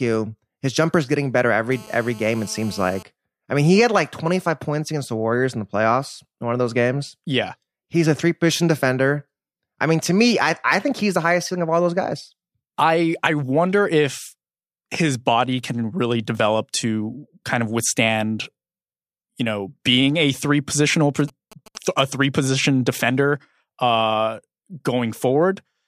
IQ. His jumper's getting better every every game, it seems like. I mean, he had like 25 points against the Warriors in the playoffs in one of those games. Yeah. He's a three position defender. I mean, to me, I, I think he's the highest ceiling of all those guys. I I wonder if his body can really develop to kind of withstand, you know, being a three positional a three position defender uh, going forward.